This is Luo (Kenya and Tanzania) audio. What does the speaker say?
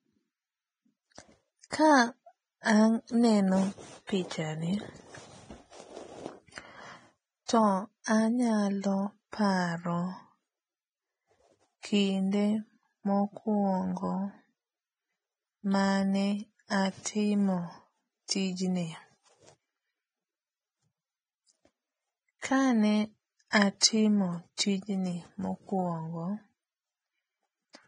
Ka aneno picha ni to anyalo paro kinde mokwongo mane atimo tijni. Kane atimo tijni mokwongo